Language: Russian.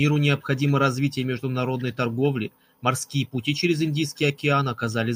миру необходимо развитие международной торговли, морские пути через Индийский океан оказались